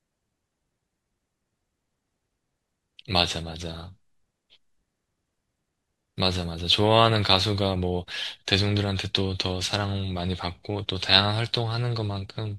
맞아, 맞아. 맞아, 맞아. 좋아하는 가수가 뭐 대중들한테 또 더 사랑 많이 받고 또 다양한 활동하는 것만큼